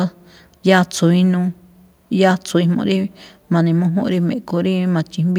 a- yatso̱ inuu. Yatso̱ ijmuꞌ rí ma̱nemújúnꞌ rí me̱ꞌkho rí ma̱chi̱jmbíi